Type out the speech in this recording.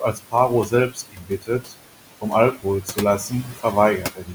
als Paro selbst ihn bittet, vom Alkohol zu lassen, verweigert er